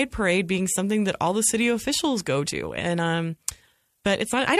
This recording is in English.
parade being something that all the city officials go to. And, um, but it's not, I don't